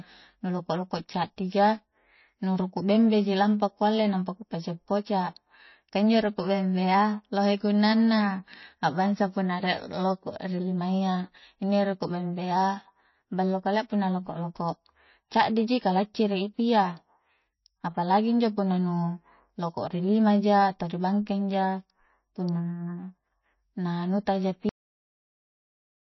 nu loko'-loko' caddi ja nu ruku' bembe ji lampa ku alle nampa ku poca-poca' ka injo ruku' bembea lohe gunanna a'bangsa punna rie loko' ri limayya inni ruku' bembea ballo kalia punna loko'-loko' caddi ji ka lacciri i pia apa lagi injo punna nu loko' ri lima ja atau ri bangkeng ja punna na anu ta ja piso